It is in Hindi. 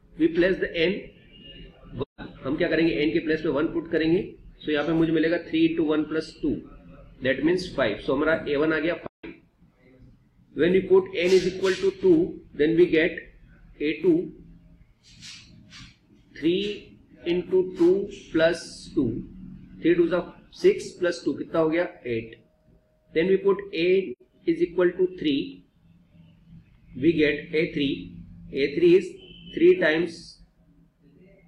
वी प्लेस द एन हम क्या करेंगे एन के प्लेस में वन पुट करेंगे सो so, यहाँ पे मुझे मिलेगा three into one plus two that means five so हमारा ए वन आ गया five when you put n is equal to two then we get a two three into two plus two three two six plus two कितना हो गया eight then we put n is equal to three we get a three a three is three times